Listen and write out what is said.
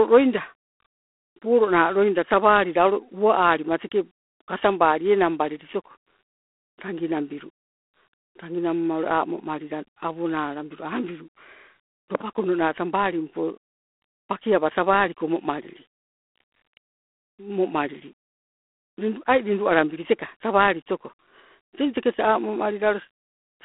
loida, polona loida tawalila ule uwa alima teke katabali enang balili toko tangi nabilu. Taginamma ule a' momalila awa nawalambilu apambilu lopakono naa tabalimpo pakiawa tawaliko momalili, momalili lidu ai lindu alabili teka tawalitoko. Teng teketa a' momalila